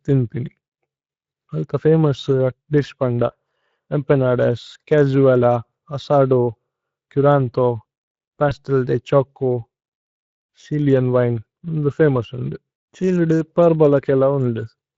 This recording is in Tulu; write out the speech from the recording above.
ഥിനിപിനി അല്ത ഫമോഉസ് ദിശ് പന്ദ empanadas, cazuela, asado, curanto, pastel de ഛോചോ, ഛിലേഅന് വിനേ ഉന്ദു ഫമോഉസ് ഉന്ദു ഛിലേ ദു പര്ബല കേല ഉന്ദു